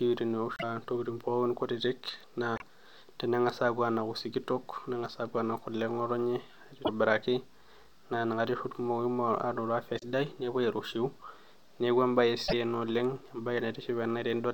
tonkiitin ashu tontokitin kutiik na tenangasa apuo anaku sikitok nengasa anak kule engotonye aitobiraki na inakata etumoki airurata esidai nepuo aitushul, neaku embae ena oleng, embae naitiship tenedol